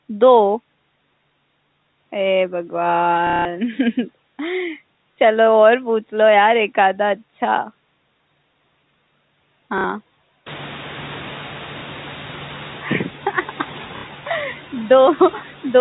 दो हे भगवान चलो और पूछ लो यार एक आधा अच्छा हाँ दो दो